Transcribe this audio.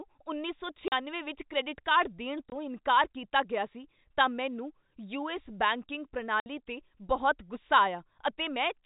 ਉੱਨੀ ਸੌ ਛਿਆਨਵੇਂ ਵਿੱਚ ਕ੍ਰੈਡਿਟ ਕਾਰਡ ਦੇਣ ਤੋਂ ਇਨਕਾਰ ਕੀਤਾ ਗਿਆ ਸੀ ਤਾਂ ਮੈਨੂੰ ਯੂਐੱਸ ਬੈਂਕਿੰਗ ਪ੍ਰਣਾਲੀ 'ਤੇ ਬਹੁਤ ਗੁੱਸਾ ਆਇਆ ਅਤੇ ਮੈਂ